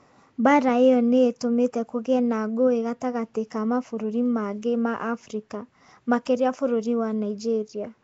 Mbaara ĩyo nĩ ĩtũmĩte kũgĩe na ngũĩ gatagatĩ ka mabũrũri mangĩ ma Afrika. Makĩria bũrũri wa Nigeria.